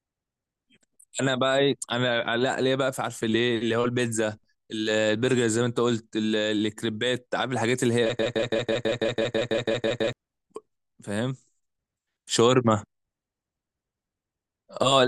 انا بقى ايه انا لا ليه بقى في عارف ليه اللي هو البيتزا ال- البرجر زي ما انت قلت ال- الكريبات عارف الحاجات اللي هي الاكلات فاهم شاورما اه